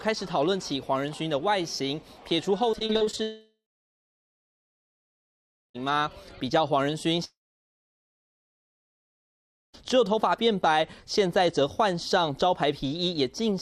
开始讨论起黄仁勋的外形，撇除后天优势，吗？比较黄仁勋现只有头发变白，现在则换上招牌皮衣也尽